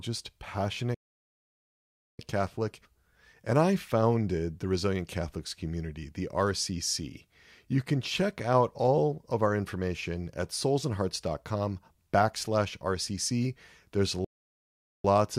passionate Catholic, and I founded the Resilient Catholics community, the RCC. You can check out all of our information at soulsandhearts.com backslash RCC. There's lots